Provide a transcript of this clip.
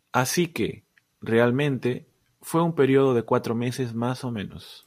Así que, realmente, fue un período de cuatro meses más o menos.